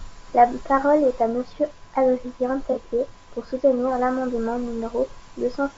La parole est à Monsieur Adrien Taquet, pour soutenir l’amendement numéro deux cent